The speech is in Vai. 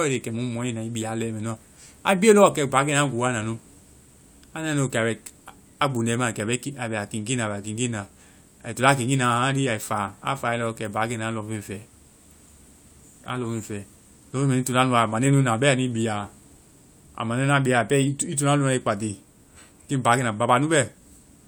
already kɛmu mɔi na i bi a lɛ mɛ nuɔ. A biie lɔɔ kɛ páakenaa guu a na nu. A nae nu kɛ a bɛ-a gbundɛ i ma a bɛ i-a bɛ a kiinkiin na, a bɛ a kiinkii na. Ai toa a kiinkiin na haŋlii ai faa. A fae lɔɔ kɛ páakenaa lɔŋfeŋ fɛ. A lɔŋfeŋ fɛ. Lɔŋfeŋ mɛ nui to na wa nu a mande nui na bɛɛ anui bii a ɔ. A mande nua biae a ɔ, a pɛ-i to na nu wa i kpati. Páakenaa ba ba nu bɛ.